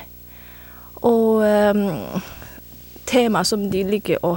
Og tema som de liker å...